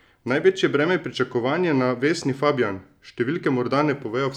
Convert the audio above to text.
Največje breme pričakovanj je na Vesni Fabjan: 'Številke morda ne povejo